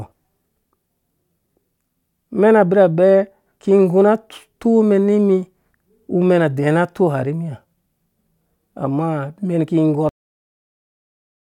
mɛn abirha bɛɛ ki ingu na atoo mɛn ni mi wumɛm a dɛɛ rha atɔɔ ha ni miha amma mɛn ki gorh